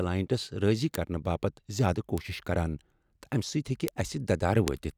Clients راضۍ کرنہٕ باپت زیادٕ کوشش کران تہٕ امہ سۭتۍ ہیٚکہ اسہ ددارٕ وٲتِتھ۔